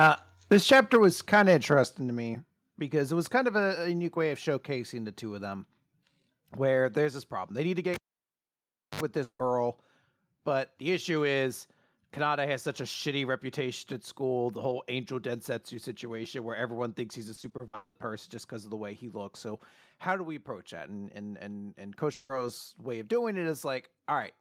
this chapter was kind of interesting to me because it was kind of a, a unique way of showcasing the two of them where there's this problem. They need to get with this girl, but the issue is Kaname has such a shitty reputation at school. The whole Angel Densetsu situation, where everyone thinks he's a super violent person just because of the way he looks. So, how do we approach that? And and and and Koshiro's way of doing it is like, all right,